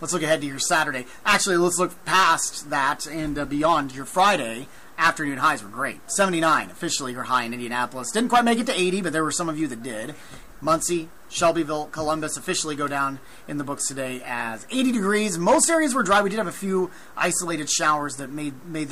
Let's look ahead to your Saturday. Actually, let's look past that and uh, beyond your Friday. Afternoon highs were great. 79 officially your high in Indianapolis. Didn't quite make it to 80, but there were some of you that did. Muncie, Shelbyville, Columbus officially go down in the books today as 80 degrees. Most areas were dry. We did have a few isolated showers that made, made